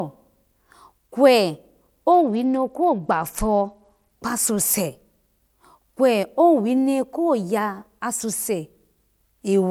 kwe awine ko gbafo kpasuse, kwe owine ko ya asuse ewa